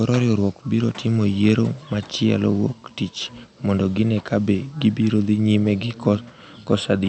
Koro riwruokno biro timo yiero machielo wuok tich mondo gine ka be gibiro dhi nyime gi kosa dhi